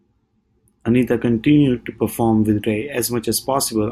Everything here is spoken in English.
Anita continued to perform with Ray as much as possible